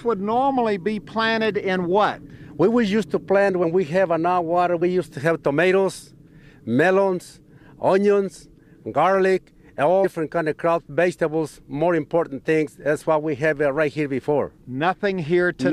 would normally be planted in what? We was used to plant when we have enough water. We used to have tomatoes, melons, onions, garlic, all different kind of crop, vegetables, more important things. That's what we have right here before. Nothing here today.